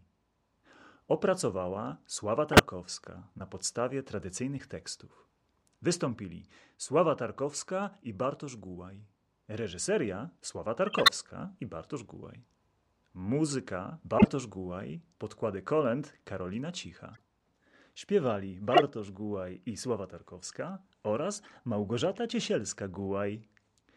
Opracowała Sława Tarkowska na podstawie tradycyjnych tekstów. Wystąpili Sława Tarkowska i Bartosz Gułaj. Reżyseria Sława Tarkowska i Bartosz Gułaj. Muzyka Bartosz Gułaj, podkłady kolęd Karolina Cicha. Śpiewali Bartosz Gułaj i Sława Tarkowska oraz Małgorzata Ciesielska-Gułaj.